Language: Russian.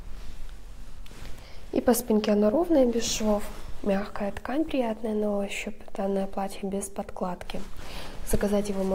И по спинке она ровная, без швов. Мягкая ткань, приятная на ощупь. Данное платье без подкладки. Заказать его